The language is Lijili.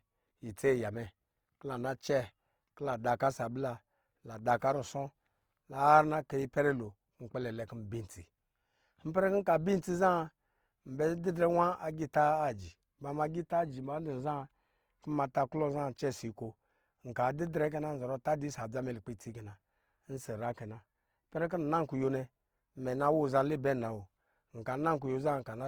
itsi aya mɛ kɔ la na cɛ kɔ la da ka ɔsɔ ablila la daka rusɔ har na kayi ipɛrɛ lo kɔ nkpɛlɛ lɛ kɔ nbir itsi, ipɛrɛ kɔ nka bentsi za ndidrɛ nwa agita aji ba ma agita aji ma dɔn zaa kɔ nma tā klɔ za ncɛ si ko n didrɛ kɛna nzɔrɔ tadi ɔsɔ adza mɛ lukpɛ itsi kɛna ɔsɔ nyra kɛna, ipɛrɛ kɔ nna kuyo nɛ awo azaa nla ibɛ na wo nka na kuyo zaa